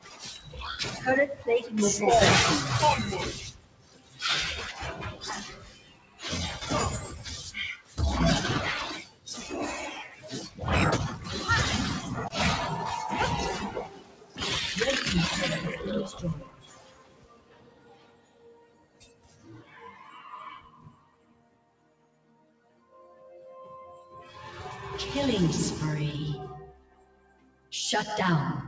Destroyed.